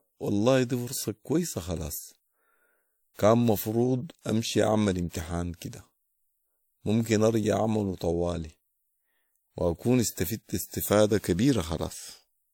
والله دي فرصه كويسه خلاص ،كان مفروض امشي اعمل امتحان كده ، ممكن ارجع اعمله طوالي واكون استفدت استفاده كبيره خلاص